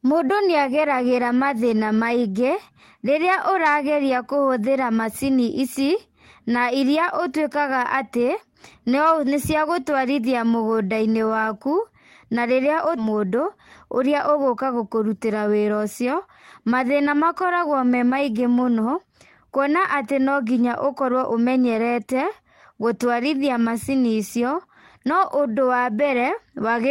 Mũndũ nĩageragĩra mathĩna maingĩ, rĩrĩa ũrageria kũhũthĩra macini ici, na iria ũtuĩkaga atĩ, nĩ nĩciagũtwarithia mũgũndainĩ waku, na rĩrĩa mũndũ, ũrĩa ũgũka gũkũrutĩra wĩra ũcio, mathĩna makoragwo me maingĩ mũno, kuona atĩ nonginya ũkorwo ũmenyerete, gũtwarithia macini icio, no ũndũ wambere, wagĩrĩirwo